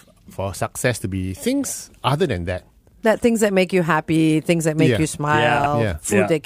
for success to be things other than that that things that make you happy, things that make yeah. you smile, yeah. Yeah. food that